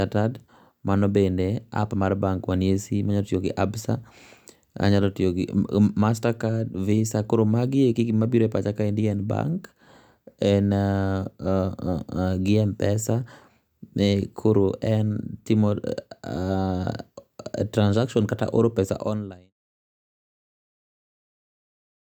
Chartered, mano bende app mar bank manie simu, anyalo tiyo gi Absa, anyalo tiyo gi Mastercard, Visa koro magi duto gima biro e pacha en [ccs]bank, en ..gi Mpesa, timo transaction kata oro pesa online gi sim kopogore gi pesa